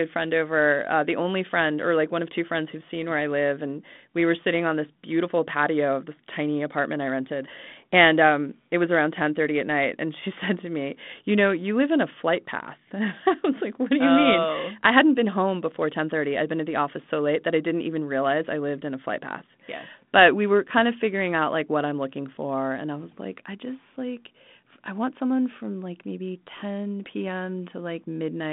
friend over, uh, the only friend, or like one of two friends who've seen where I live. And we were sitting on this beautiful patio of this tiny apartment I rented. And um, it was around 10.30 at night. And she said to me, you know, you live in a flight path. I was like, what do you oh. mean? I hadn't been home before 10.30. I'd been at the office so late that I didn't even realize I lived in a flight path. Yes. But we were kind of figuring out like what I'm looking for. And I was like, I just like – I want someone from like maybe 10 p.m. to like midnight.